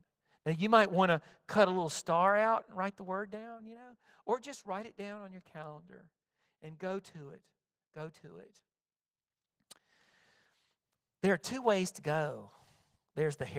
Now, you might want to cut a little star out and write the word down, you know, or just write it down on your calendar and go to it. Go to it. There are two ways to go there's the